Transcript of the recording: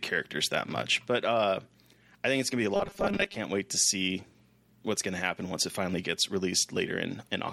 characters that much, but uh, I think it's gonna be a lot of fun. and I can't wait to see what's gonna happen once it finally gets released later in in